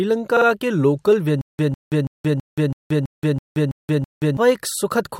श्रीलंका के लोकल व्यंजनों वह एक सुखद